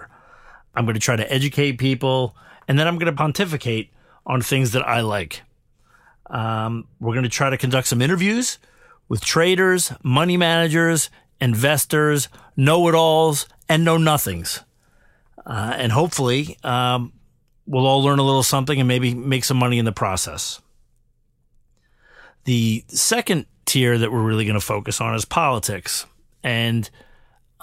I'm going to try to educate people and then I'm going to pontificate on things that I like. Um, we're going to try to conduct some interviews with traders, money managers, investors, know it alls, and know nothings. Uh, and hopefully, um, we'll all learn a little something and maybe make some money in the process. The second tier that we're really going to focus on is politics. And